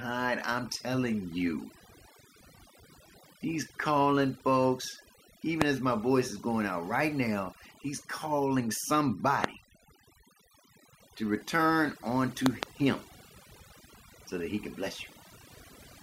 hide. I'm telling you. He's calling folks, even as my voice is going out right now, he's calling somebody to return onto him so that he can bless you.